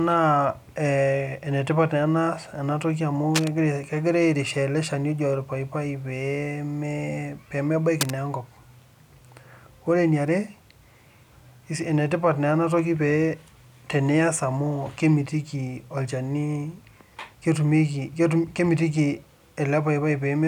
eh important thing because they are supporting this tree called paipai so that it doesn't fall the second thing is that it is important to do because it will not allow the tree be eaten by